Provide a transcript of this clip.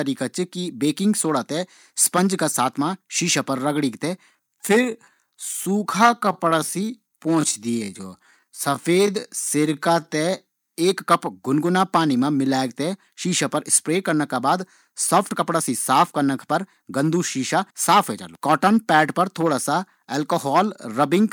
तरीका च baking soda थें स्पंज का साथ शीशा पर रगड़ीक थें फिर सूखा कपड़ा से पोंछे जौ। सफ़ेद सिरका थें एक कप गुनगुना पाणी मा मिलेक शीशा पर स्प्रे करना का बाद सॉफ्ट कपड़ा से साफ करना पर गंदु शीशा साफ ह्वे जांदू। कॉटन पैड पर थोड़ा सा ऐल्कोहौल रबिंग